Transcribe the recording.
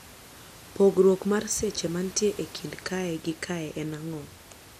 pogruok mar seche mantie e kind kae gi kae en ang'o